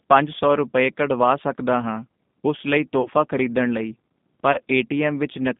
ਪੰਜ ਸੌ ਰੁਪਏ, ਕਢਵਾ ਸਕਦਾ ਹਾਂ ਉਸ ਲਈ ਤੋਹਫ਼ਾ ਖ਼ਰੀਦਣ ਲਈ, ਪਰ ਏ.ਟੀ.ਐੱਮ. ਵਿੱਚ ਨਕਦੀ